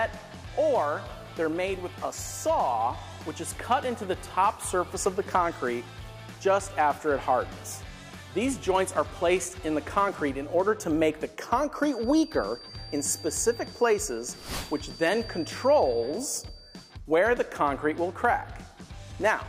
or they're made with a saw, which is cut into the top surface of the concrete just after it hardens. These joints are placed in the concrete in order to make the concrete weaker in specific places, which then controls where the concrete will crack. Now,